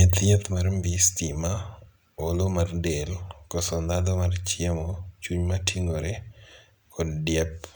thieth mar mbii stima, olo mar del, koso ndhatho mar chiemo, chuny mating'ore, kod diep